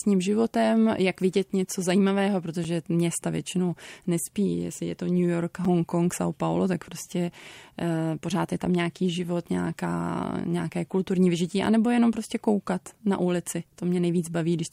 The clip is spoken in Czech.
místním životem, jak vidět něco zajímavého, protože města většinou nespí, jestli je to New York, Hong Kong, São Paulo, tak prostě eh, pořád je tam nějaký život, nějaká, nějaké kulturní vyžití, anebo jenom prostě koukat na ulici. To mě nejvíc baví, když